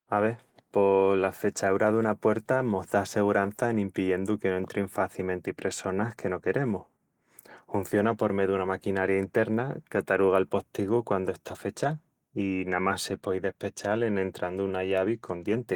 Ave, pos la fechaúra duna puerta mos da segurança en impiyendu que no entrin facimenti pressonas que no queremus. Hunciona por mé duna maquinaria interna qu'ataruga el postigu quandu está fechá i namás se puei despechal en entrandu una llavi con dientis.